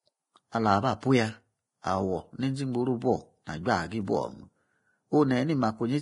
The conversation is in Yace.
ala ba pu ya! Awor neinzi ingboru buo na juah agii buo me. Onu neyi ni makunyi